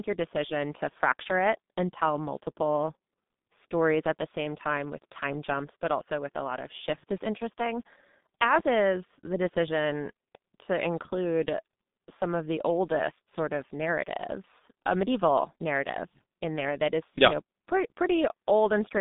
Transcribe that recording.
your decision to fracture it and tell multiple stories at the same time with time jumps, but also with a lot of shifts, is interesting. As is the decision to include some of the oldest sort of narratives, a medieval narrative in there that is yeah. you know pretty pretty old and